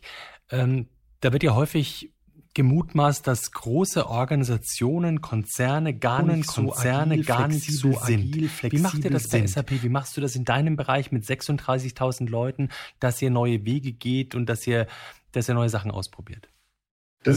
ähm, da wird ja häufig gemutmaßt, dass große Organisationen, Konzerne gar nicht so agil, flexibel sind. Wie macht ihr das bei SAP? Wie machst du das in deinem Bereich mit 36.000 Leuten, dass ihr neue Wege geht und dass ihr, dass ihr neue Sachen ausprobiert? Das